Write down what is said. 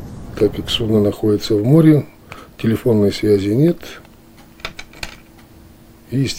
Так как судно находится в море, телефонной связи нет – и,